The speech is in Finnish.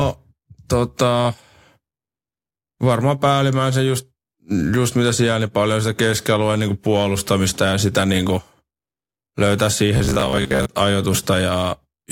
tota, varmaan päällimmäisen just, just mitä siellä, niin paljon sitä keskialueen niin kuin puolustamista ja sitä niin kuin löytää siihen sitä oikeat ajoitusta ja,